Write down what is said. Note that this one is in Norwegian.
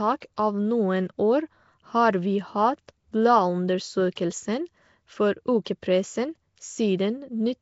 unntak av noen år har vi hatt bladundersøkelsen for ukepressen siden